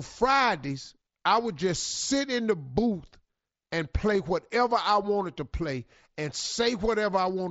Fridays, I would just sit in the booth and play whatever I wanted to play and say whatever I wanted